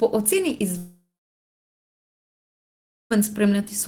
Po oceni spremljati